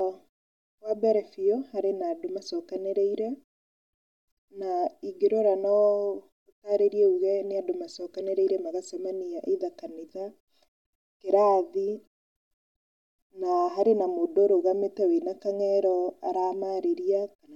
Wambere biũ harĩ na andũ macokanĩrĩire, na ingĩrora no ndarĩrie njuge nĩ andũ macokanĩrĩire magacemania either kanitha, kĩrathi na hena mũndũ ũrũgamĩte ena kamero aramarĩria kana